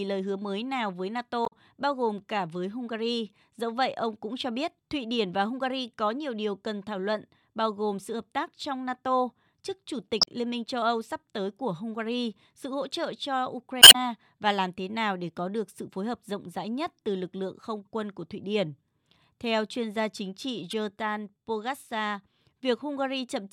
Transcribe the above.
lời hứa mới nào với NATO, bao gồm cả với Hungary. Dẫu vậy, ông cũng cho biết Thụy Điển và Hungary có nhiều điều cần thảo luận, bao gồm sự hợp tác trong NATO, chức Chủ tịch Liên minh châu Âu sắp tới của Hungary, sự hỗ trợ cho Ukraine và làm thế nào để có được sự phối hợp rộng rãi nhất từ lực lượng không quân của Thụy Điển. Theo chuyên gia chính trị Jotan Pogasa, việc Hungary chậm